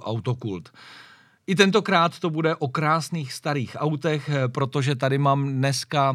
Autokult. I tentokrát to bude o krásných starých autech, protože tady mám dneska